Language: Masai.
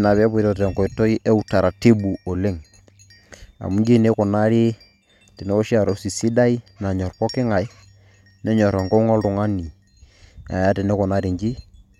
ina pepoito tenkoitoi e utaratibu oleng'. Amu iji naa ikunari tenewoshi arusi sidai, nanyor pooking'ae nenyor enkeng'u oltung'ani, eh teikunari iji,